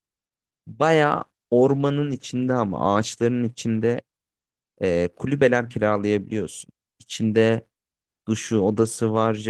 Baya ormanın içinde ama ağaçların içinde eee, kulübeler kiralayabiliyorsun. İçinde duşu, odası var,